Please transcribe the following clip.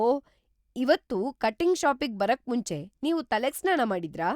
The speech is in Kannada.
ಇವತ್ತು ಕಟಿಂಗ್‌ ಷಾಪಿಗ್ ಬರೋಕ್ಮುಂಚೆ ನೀವು ತಲೆಗ್ ಸ್ನಾನ ಮಾಡಿದ್ರಾ?